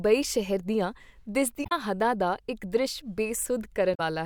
Dubai ਸ਼ਹਿਰ ਦੀਆਂ ਦਿਸਦਿਆਂ ਹੱਦਾ ਦਾ ਇੱਕ ਦ੍ਰਿਸ਼ ਬੇਸੁੱਧ ਕਰਨ ਵਾਲਾ